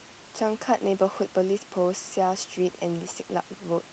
Changkat Neighbourhood Police Post Seah Street and Siglap Road